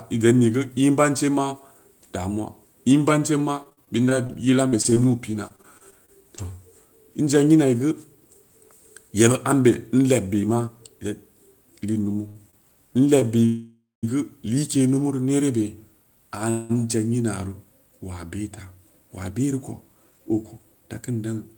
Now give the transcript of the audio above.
i dedn gu in bansen ma, damuwa i’n bansen bid nay il ambe semna pi’naa, to n zanginai gu, yeɓɓi amma n leɓɓi ma y aida i lumu, n leb bui gu like lumu reu neree bai? Aa n zangina ro maa be taa, waa be reu ko, ooko dakin dan